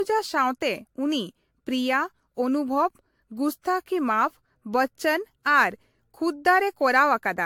ᱥᱟᱣᱛᱮ ᱩᱱᱤ ᱯᱨᱤᱭᱟ, ᱚᱱᱩᱵᱷᱚᱵ, ᱜᱩᱥᱛᱟᱠᱤ ᱢᱟᱯᱷ, ᱵᱚᱪᱯᱚᱱ ᱟᱨ ᱠᱷᱩᱫᱼᱫᱟᱨᱼᱮ ᱠᱚᱨᱟᱣ ᱟᱠᱟᱫᱟ